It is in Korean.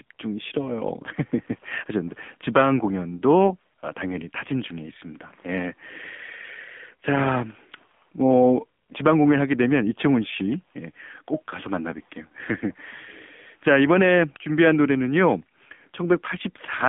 집중 싫어요. 하셨는데 지방 공연도 아, 당연히 타진 중에 있습니다. 예. 자, 뭐 지방 공연 하게 되면 이청훈 씨꼭 예, 가서 만나 뵐게요. 자, 이번에 준비한 노래는요. 1984년